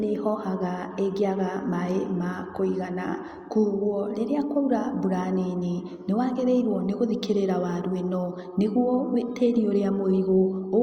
nĩihohaga ĩngĩaga maĩ ma kũigana koguo rĩrĩa kwaura mbura nini nĩwagĩrĩirwo nĩ gũthikĩrĩra waru ĩno nĩguo tĩri ũrĩa mũigũ